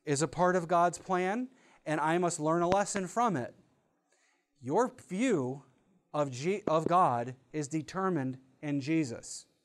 is a part of God's plan, and I must learn a lesson from it. Your view of, G- of God is determined in Jesus.